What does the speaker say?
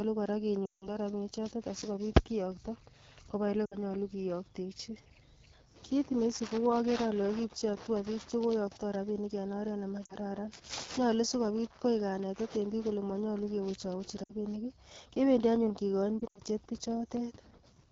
kenyorundoo rabinik chotet asikobiit kiyooktoo kobaa olekonyolu kiyoktechii. Kit neisibu ko agere ale kokiipchi hatua biik chekoiyoktoi rabinik en oret nemakararan, nyolu sikoibit koik kanetet en bik kole monyolu ewech awech rabinik I,kibendii anyun kikochin birutiet bichotet